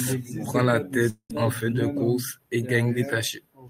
prend la tête en fin de course et gagne détaché.